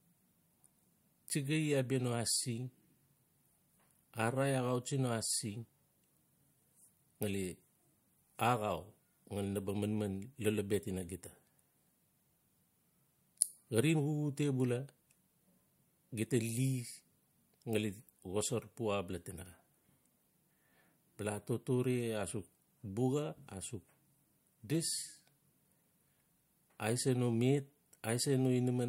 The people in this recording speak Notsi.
tsigai abia no asising ararai axautsi no asising, ngali axau ngali naba manman lolobet ing gita. xarin xuxute bula gita li ngali xosar pua abala tinaxa. Bala totore asuk buxa, asuk dis aisa no met, aisa no inaman